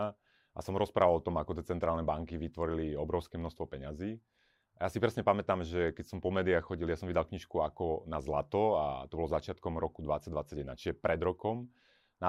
a som rozprával o tom, ako tie centrálne banky vytvorili obrovské množstvo peňazí. A ja si presne pamätám, že keď som po médiách chodil, ja som vydal knižku ako na zlato a to bolo začiatkom roku 2021, čiže pred rokom. Na